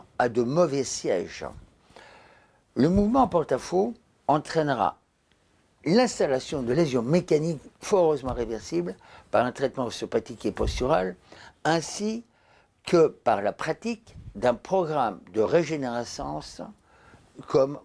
à de mauvais sièges. Le mouvement porte-à-faux entraînera l'installation de lésions mécaniques fort heureusement réversibles par un traitement osteopathique et postural, ainsi que par la pratique d'un programme de régénérescence comme